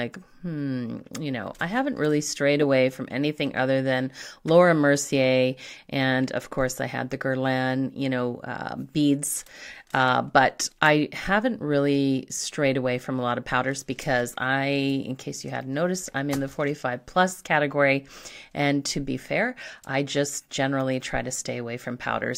like, hmm, you know, I haven't really strayed away from anything other than Laura Mercier. And of course, I had the Guerlain, you know, uh, beads. Uh, but I haven't really strayed away from a lot of powders because I, in case you hadn't noticed, I'm in the 45 plus category. And to be fair, I just generally try to stay away from powders